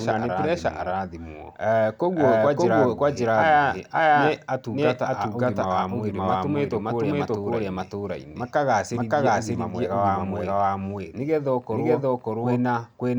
na ni pressure arathimwo. Kwoguo kwa njĩra nguhĩ, aya nĩ atungata a ũgima wa mwĩrĩ. Matũmĩtwo kũrĩa matũrainĩ makagacĩrithie ũgima mwega wa mwĩrĩ, nĩ getha ũkorũo kwĩ